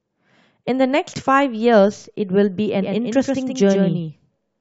in the next five years it will be an interesting journey